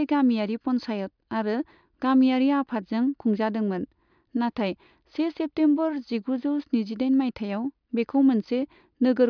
गामियारि पन्चायत आरो गामियारि आफादजों खुंजादोंमोन, नाथाय से सेप्तेमबर जिगुजौ स्निजिदाइन मायथायाव बेखौ मोनसे नोगोर